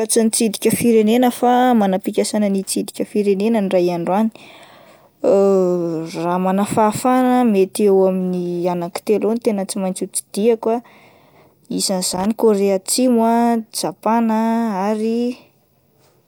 tsy nitsidika firenena fa manam-pikasana ny hitsidika firenena indray andro any, raha manana fahafahana mety eo amin'ny anaky telo eo no tena tsy maintsy hotsidihako ah, isan'izany Korea Atsimo ah, Japana ary i